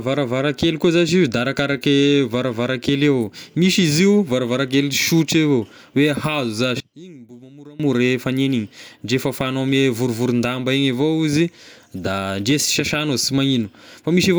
varavarakely koa zashy io da arakaraky varavarakely io ao, misy izy io varavarakely sotra avao hoe hazo zashy, igny mba moramora efagny an'igny, ndrre fafagnao ame vorovoron-damba igny avao izy da ndre sy sasagna sy magnino, fa misy avao